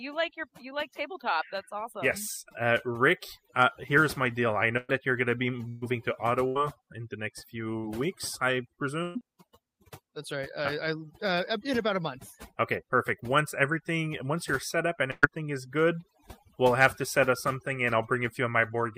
you like your you like tabletop. That's awesome. Yes, uh, Ric. Uh, here's my deal. I know that you're gonna be moving to Ottawa in the next few weeks, I presume. That's right. I, uh. Uh, in about a month. Okay, perfect. Once everything, once you're set up and everything is good, we'll have to set up something, and I'll bring a few of my board